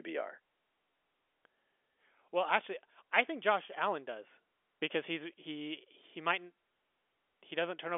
QBR? Well, actually, I think Josh Allen does because he's he he might he doesn't turn